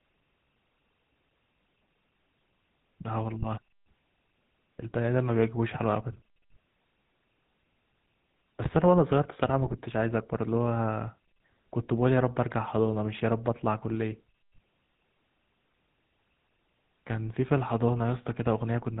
اه والله البني ادم ما بيعجبوش حلو ابدا بس انا وانا صغير بصراحة ما كنتش عايز اكبر اللي هو كنت بقول يا رب ارجع حضانه مش يا رب اطلع كليه كان في في الحضانه يا اسطى كده اغنيه كنا